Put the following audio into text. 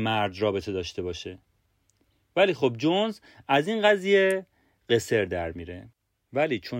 مرد رابطه داشته باشه ولی خب جونز از این قضیه قصر در میره ولی چون